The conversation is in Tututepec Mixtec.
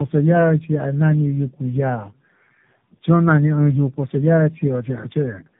xeya'a achí anaí yukuu ñii yukuu ya'á chona yuu yuku xayá chió kochia ché